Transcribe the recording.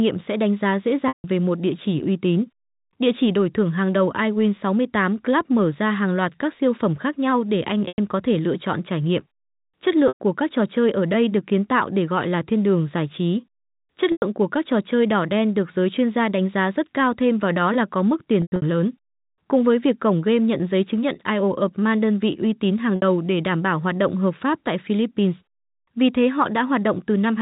nghiệm sẽ đánh giá dễ dàng về một địa chỉ uy tín. Địa chỉ đổi thưởng hàng đầu iWin 68 Club mở ra hàng loạt các siêu phẩm khác nhau để anh em có thể lựa chọn trải nghiệm. Chất lượng của các trò chơi ở đây được kiến tạo để gọi là thiên đường giải trí. Chất lượng của các trò chơi đỏ đen được giới chuyên gia đánh giá rất cao thêm vào đó là có mức tiền thưởng lớn. Cùng với việc cổng game nhận giấy chứng nhận IO of Man đơn vị uy tín hàng đầu để đảm bảo hoạt động hợp pháp tại Philippines. Vì thế họ đã hoạt động từ năm